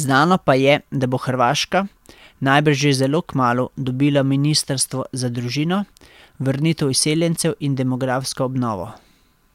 Znano pa je, da bo Hrvaška, najbrž že zelo kmalu, dobila ministrstvo za družino, vrnitev izseljencev in demografsko obnovo.